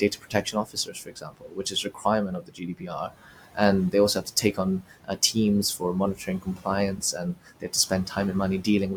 data protection officers, for example, which is a requirement of the GDPR, and they also have to take on uh, teams for monitoring compliance, and they have to spend time and money dealing